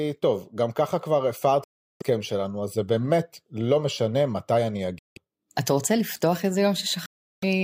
טוב, גם ככה כבר הפרתי ההסכם שלנו, אז זה באמת לא משנה מתי אני אגיע. אתה רוצה לפתוח איזה יום ששכחת